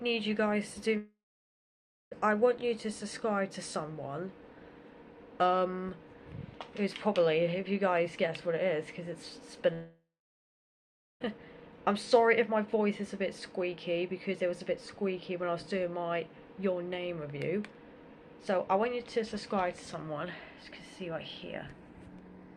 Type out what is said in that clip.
need you guys to do I want you to subscribe to someone. Um, who's probably, if you guys guess what it is, because it's Spinel I'm sorry if my voice is a bit squeaky because it was a bit squeaky when I was doing my Your Name review. So I want you to subscribe to someone. As you can see right here.